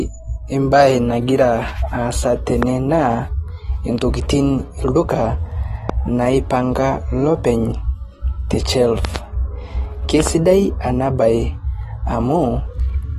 bae nagira asa tene naa ntokitin lduka naipanga lopeny teshelv keisidai ana bae amu